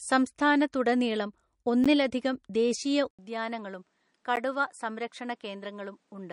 സംസ്ഥാനത്തുടനീളം ഒന്നിലധികം ദേശീയ ഉദ്യാനങ്ങളും കടുവ സംരക്ഷണ കേന്ദ്രങ്ങളും ഉണ്ട്.